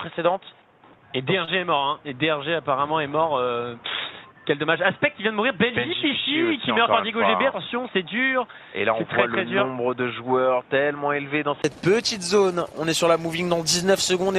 précédente. Et DRG est mort, hein. et DRG apparemment est mort. Quel dommage. Aspect qui vient de mourir. Benji, qui meurt par Diego GB. Attention, c'est dur. Et là, on voit le nombre de joueurs tellement élevé dans cette petite zone. On est sur la moving dans 19 secondes et